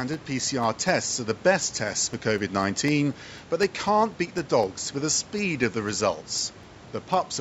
PCR tests are the best tests for COVID 19, but they can't beat the dogs for the speed of the results. The pups